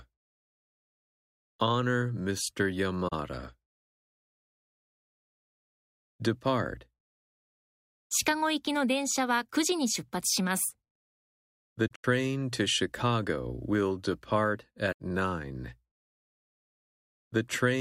honor Mr. Yamada depart シカゴ行きの電車は9時に出発します The train to Chicago will depart at 9. The train